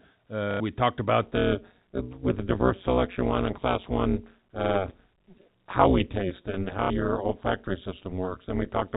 uh, we talked about the, with the diverse selection wine in class one, uh, how we taste and how your olfactory system works. Then we talked